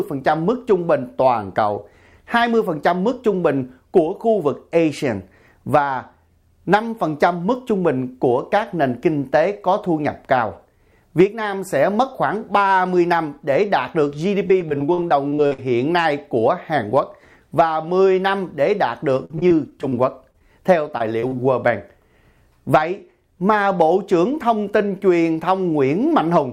40% mức trung bình toàn cầu, 20% mức trung bình của khu vực ASEAN và 5% mức trung bình của các nền kinh tế có thu nhập cao. Việt Nam sẽ mất khoảng 30 năm để đạt được GDP bình quân đầu người hiện nay của Hàn Quốc và 10 năm để đạt được như Trung Quốc, theo tài liệu World Bank. Vậy mà Bộ trưởng Thông tin Truyền thông Nguyễn Mạnh Hùng